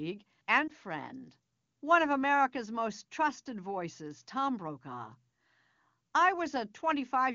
and friend, one of America's most trusted voices, Tom Brokaw. I was a 25